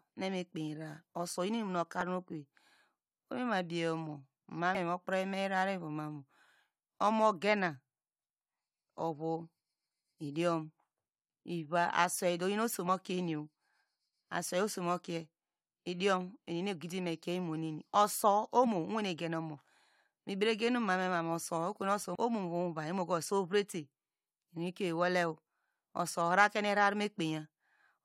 nu evame kpiyi rara uso oyinu inum nu okar okove, mamame mukpreme ivara ivomamu, omogenam ovu, idiom iva, asweido oyin oso mukie eni, idiom eni nu egidimeki imuneni uso omo owene gen omo mibregen mama me ma mu okoyo nu uso ovrete iwikio iwole, uso ohiruke ivarame keiya